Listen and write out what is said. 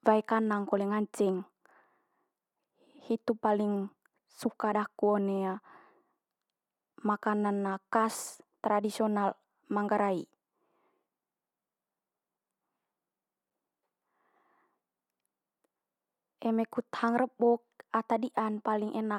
wae kanang kole nganceng. Hitu paling suka daku one makanan khas tradisional manggarai. eme kut hang rebok ata di'an paling enak